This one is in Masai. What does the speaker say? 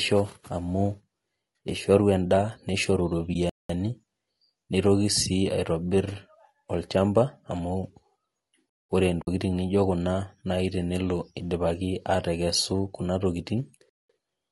amu ishoru endaa nishoru ropiyiani, nitoki si aitobir olchamba amu ore intokiting nijo kuna nai tenelo idipaki atekesu kuna tokiting,